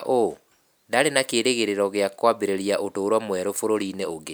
ũũ: Ndaarĩ na kĩĩrĩgĩrĩro gĩa kwambĩrĩria ũtũũro mwerũ bũrũri-inĩ ũngĩ".